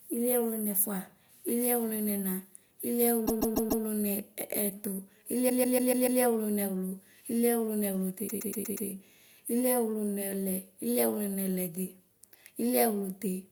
iliɛwlunɛfua, iliɛwlunɛma, ilɛwuluneɛtu, ilɛwulunɛwlu, ilɛwulunɛwludi, ilɛwulunɛda, ilɛwulunɛlɛda,